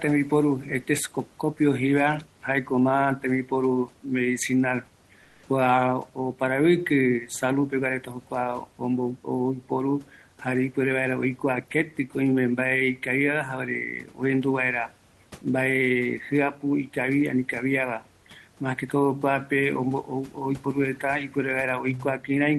tembiporu jaeko oiporu salud pe oparavɨkɨ vareta, jokoropi jaereta oyapɨjaka, oimeko ketɨ mbaetɨ oyendu kaviava, kuarupi oikua reta ikavi rako öi